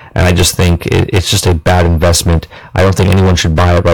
And I just think it, it's just a bad investment. I don't think anyone should buy it right